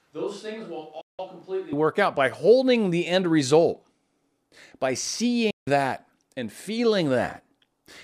Those things will all completely work out by holding the end result, by seeing that and feeling that